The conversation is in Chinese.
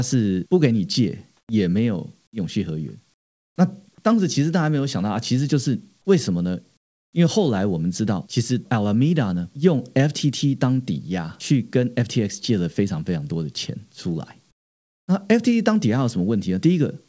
是不给你借，也没有永续合约。那当时其实大家没有想到啊，其实就是为什么呢？因为后来我们知道，其实 Alameda 呢用 FTT 当抵押去跟 FTX 借了非常非常多的钱出来。那 FTT 当抵押有什么问题呢？第一个